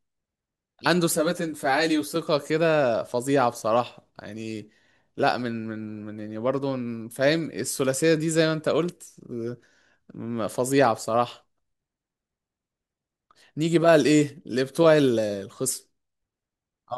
عنده ثبات انفعالي وثقة كده فظيعة بصراحة يعني لا من من من يعني برضه من- فاهم الثلاثية دي زي ما انت قلت م- فظيعة بصراحة نيجي بقى لايه لبتوع ال- الخصم